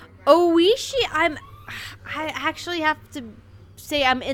Oishi, I'm, I actually have to say I'm in